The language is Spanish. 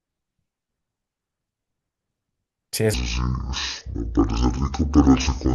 Sí, eso sí, ush, me parece rico, pero se